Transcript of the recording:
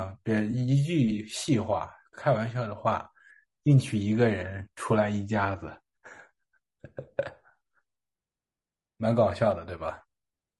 别一句戏话，开玩笑的话，进去一个人，出来一家子，蛮搞笑的，对吧？